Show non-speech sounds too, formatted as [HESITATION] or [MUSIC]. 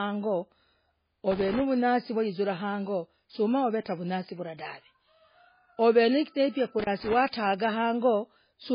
hang'oo uvenivunyasii wakwizuraa hang'oo sumavetah vunyasii vurah dahv [HESITATION] uveninepiagirasii watagaa hang'oo